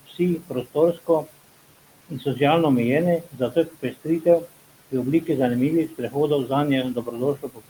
psi prostorsko in socialno omejeni, zato je popestritev v obliki zanimivih sprehodov zanje dobrodošla popestritev.